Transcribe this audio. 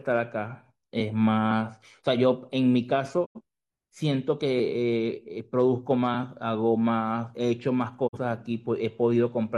estar acá. Es más, o sea, yo en mi caso siento que eh, eh, produzco más, hago más, he hecho más cosas aquí, po- he podido comprarme